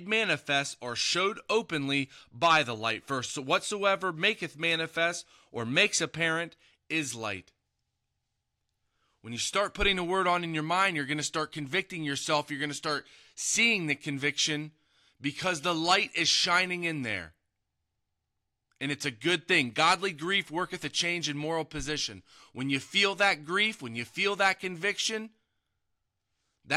manifest or showed openly by the light. For so whatsoever maketh manifest or makes apparent is light. When you start putting a word on in your mind, you're going to start convicting yourself. You're going to start seeing the conviction because the light is shining in there. And it's a good thing. Godly grief worketh a change in moral position. When you feel that grief, when you feel that conviction,